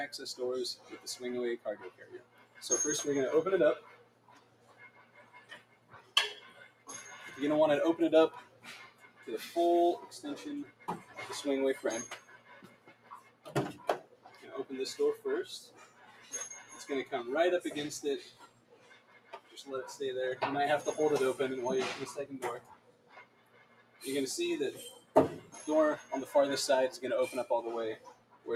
access doors with the swing away cargo carrier. So first we're going to open it up. You're going to want to open it up to the full extension of the swing away frame. Going to open this door first. It's going to come right up against it. Just let it stay there. You might have to hold it open while you're in the second door. You're going to see that door on the farthest side is going to open up all the way, whereas